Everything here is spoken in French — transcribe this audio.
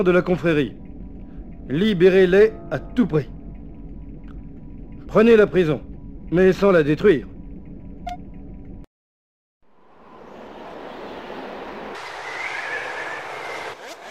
de la confrérie. Libérez-les à tout prix. Prenez la prison, mais sans la détruire.